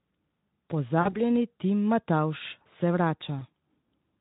Pozabljeni Tim Matavž se vrača!